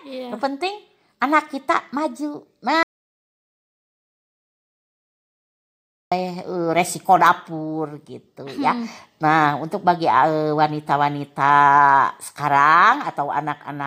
Yeah. Yang penting anak kita maju. Nah, oleh uh, resiko dapur gitu ya. hmm. ya. Nah, untuk bagi wanita eh, wanita-wanita sekarang atau